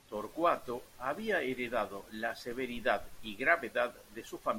Torcuato había heredado la severidad y gravedad de su